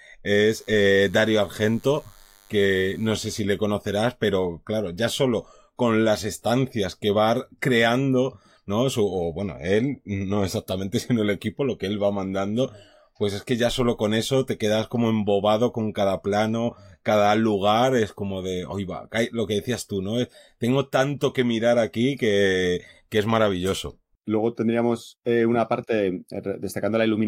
es eh, Dario Argento, que no sé si le conocerás, pero claro, ya solo con las estancias que va creando ¿no? o bueno, él, no exactamente, sino el equipo, lo que él va mandando, pues es que ya solo con eso te quedas como embobado con cada plano, cada lugar, es como de, hoy lo que decías tú, ¿no? Es, tengo tanto que mirar aquí que, que es maravilloso. Luego tendríamos eh, una parte eh, destacando la